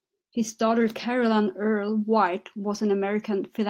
His daughter Caroline Earle White was an American